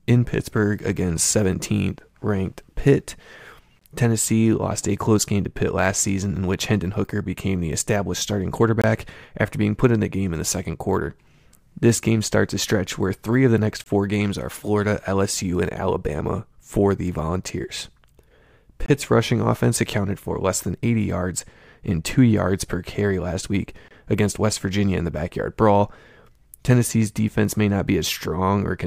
in Pittsburgh against 17th ranked Pitt. Tennessee lost a close game to Pitt last season in which Hendon Hooker became the established starting quarterback after being put in the game in the second quarter. This game starts a stretch where three of the next four games are Florida, LSU, and Alabama for the Volunteers. Pitt's rushing offense accounted for less than 80 yards and two yards per carry last week against West Virginia in the backyard brawl. Tennessee's defense may not be as strong or